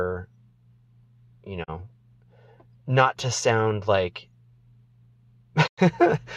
you know, not to sound like